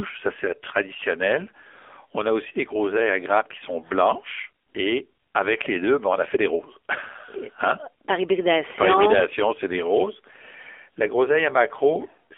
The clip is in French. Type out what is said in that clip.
ça c'est la traditionnelle. On a aussi des groseilles à grappe qui sont blanches et avec les deux, ben, on a fait des roses. hein? Par hybridation. Par hybridation, c'est des roses. La groseille à macro,